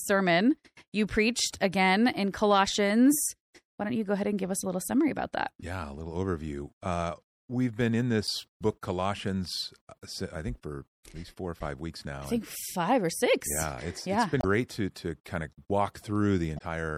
sermon, you preached again in Colossians. Why don't you go ahead and give us a little summary about that? Yeah, a little overview. Uh, We've been in this book, Colossians, uh, I think for at least four or five weeks now. I think five or six. Yeah, it's yeah. it's been great to to kind of walk through the entire